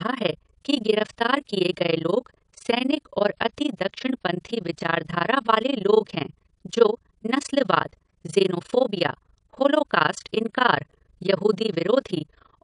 है कि गिरफ्तार किए गए लोग सैनिक और अति दक्षिणपंथी विचारधारा वाले लोग हैं जो नस्लवाद, ज़ेनोफोबिया, होलोकॉस्ट इनकार, यहूदी विरोधी